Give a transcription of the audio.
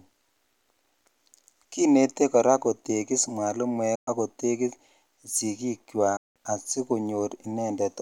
kinete koraa kotegiss mwalimuek ak kotegiss sigiik kywaak asigonyoor inendeet